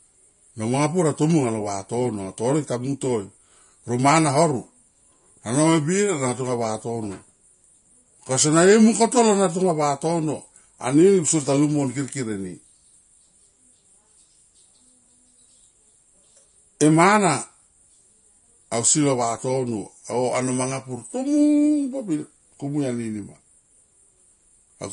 no manga pur ato mung alo vatono anga torek ta mung toi ro mana horo nano manga me bir na nga tonga vatono. Ko yo sona mung koto alo anga to vatono anini kusier ta lung man kirkir eni. E mana, ausi lo vatono o ano manga pur tomung buop kumui anini ma, anga